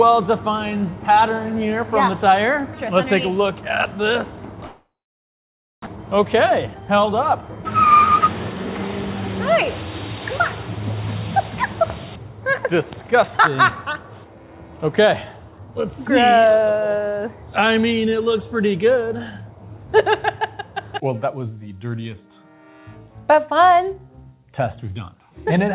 well-defined pattern here from yeah. the tire. Let's underneath. take a look at this. Okay, held up. Hi. Come on. Disgusting. okay. Let's see. I mean, it looks pretty good well, that was the dirtiest. But fun. Test we've done. and it